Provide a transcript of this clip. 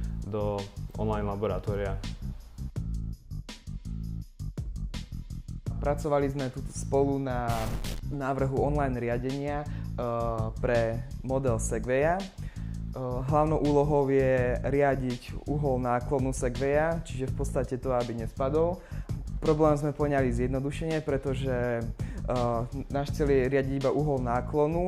do online laboratória. Pracovali sme tu spolu na návrhu online riadenia e, pre model Segveja. E, hlavnou úlohou je riadiť uhol náklonu Segveja, čiže v podstate to, aby nespadol. Problém sme poňali zjednodušenie, pretože náš cieľ je riadiť iba uhol náklonu